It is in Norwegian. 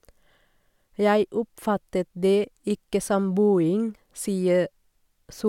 - Jeg oppfattet det ikke som buing, sier